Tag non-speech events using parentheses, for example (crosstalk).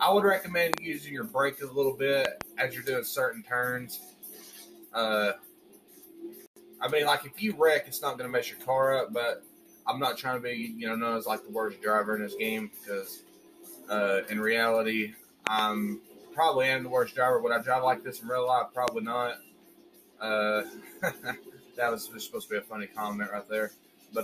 I would recommend using your brake a little bit as you're doing certain turns. Uh, I mean, like if you wreck, it's not going to mess your car up, but I'm not trying to be, you know, known as like the worst driver in this game because uh, in reality, I'm probably am the worst driver. Would I drive like this in real life? Probably not uh, (laughs) that was just supposed to be a funny comment right there. But